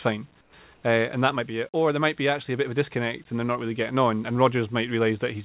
fine. Uh, and that might be it. Or there might be actually a bit of a disconnect and they're not really getting on. And Rodgers might realise that he's